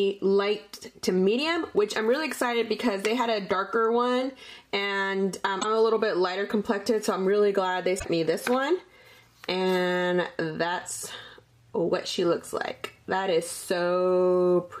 the light to medium, which I'm really excited because they had a darker one, and um, I'm a little bit lighter complected, so I'm really glad they me this one. And that's what she looks like. That is so